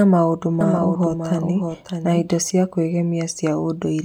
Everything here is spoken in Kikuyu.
maũndũ ma ũhootani na indo cia kwĩgemia cia ũndũire.